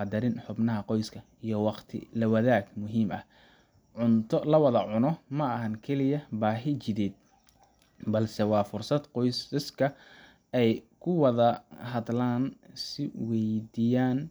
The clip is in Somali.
is-qadarinta xubnaha qoyska, iyo waqti la wadaagid muhiim ah. Cunto wada cunto ma aha keliya baahi jidheed, balse waa fursad qoysaska ay ku wada hadlaan, is weydiiyaan